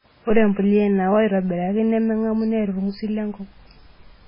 Ore empulia naoo aitobiraki nemeng'u neeeta orngusil lenkop.